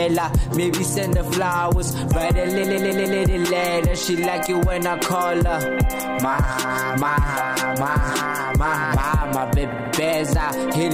maybe send her flowers, write a little letter. She like it when I call her. Ma, ma, ma, ma my baby's I hit